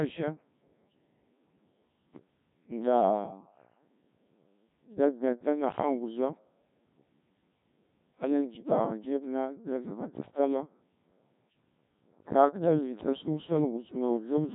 hasha nda da data nahang ghuʒa allenjiba gha jebna da thgh ataftada kakɗal vita sulal ghuʒno